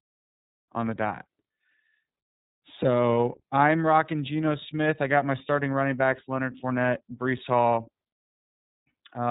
on the dot. So I'm rocking Geno Smith. I got my starting running backs, Leonard Fournette, Breece Hall.